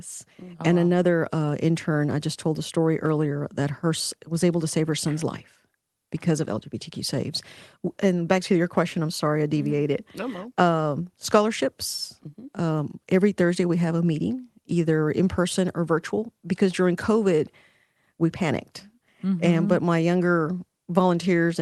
us, mm. oh, and another uh, intern. I just told a story earlier that her was able to save her son's life because of LGBTQ saves. And back to your question, I'm sorry I mm-hmm. deviated. No, um, scholarships. Mm-hmm. Um, every Thursday we have a meeting, either in person or virtual, because during COVID we panicked. Mm-hmm. And but my younger volunteers